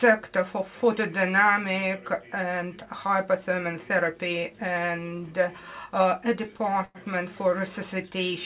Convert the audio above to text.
sector for photodynamic and hypothermic therapy and uh, a department for resuscitation